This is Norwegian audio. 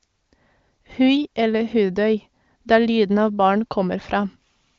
Hui eller Hudøy - der lyden av barn kommer fra.